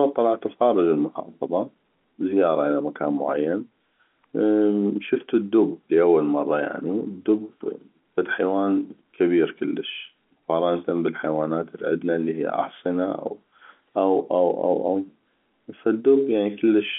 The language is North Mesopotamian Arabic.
طلعتو خارج المحافظة زياره الى مكان معين شفتو الدب لاول مره يعني الدب فدحيوان كبير كلش مقارنة بالحيوانات اللي عدنا اللي هيه احصنه أو أو أو ف الدب يعني كلش